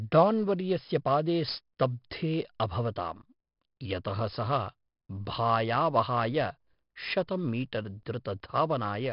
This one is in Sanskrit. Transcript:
डान्वर्यस्य पादे स्तब्धे अभवताम्, यतः सः भायावहाय शतं मीटर् द्रुतधावनाय